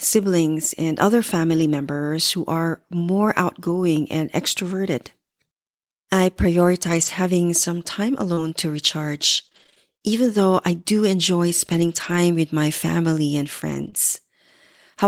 siblings and other family members who are more outgoing and extroverted. I prioritize having some time alone to recharge, even though I do enjoy spending time with my family and friends.